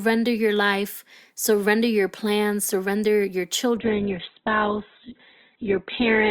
surrender your life, surrender your plans, surrender your children, your spouse, your parents,